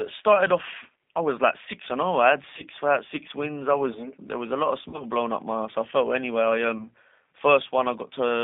started off I was like six and all. I had six fights, six wins. I was mm-hmm. there was a lot of smoke blown up my ass. I felt anyway. I um first one I got to